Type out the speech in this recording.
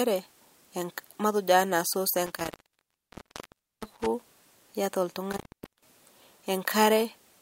matejo anaa soos ieta oltungani enkare